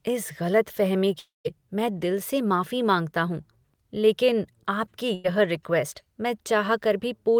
इस गलतफहमी लिए मैं दिल से माफी मांगता हूँ, लेकिन आपकी यह रिक्वेस्ट मैं चाहकर भी पूरी